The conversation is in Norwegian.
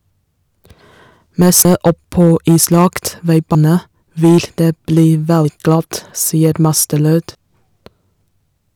Med snø oppå islagt veibane vil det bli veldig glatt, sier Masterød.